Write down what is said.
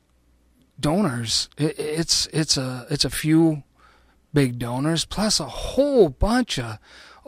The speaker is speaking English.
donors. It, it's it's a it's a few big donors plus a whole bunch of